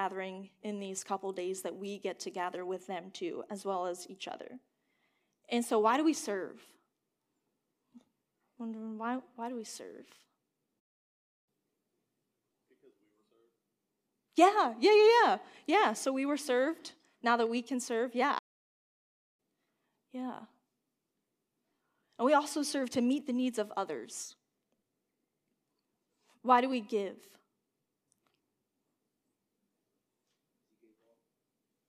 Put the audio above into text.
gathering in these couple days that we get to gather with them too, as well as each other. And so, why do we serve? Wondering why, why do we serve? Yeah, yeah, yeah, yeah. Yeah, so we were served. Now that we can serve, yeah, Yeah. And we also serve to meet the needs of others. Why do we give?